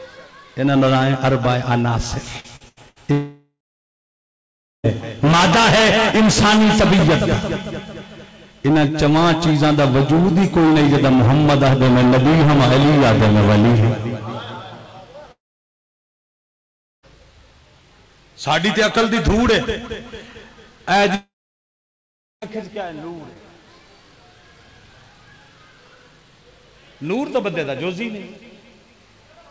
इन्होंने अरबा अनासिर मादा है इंसानी तबीयत चीजा का वजूद ही कोई नहीं जब मुहम्मद आदे में नबी हम अली में वली है साड़ी ते अकल की धूड़ है ਐ ਜੀ ਅੱਖ 'ਚ ਕੀ ਹੈ ਨੂਰ ਨੂਰ ਤਾਂ ਬੰਦੇ ਦਾ ਜੋਜ਼ੀ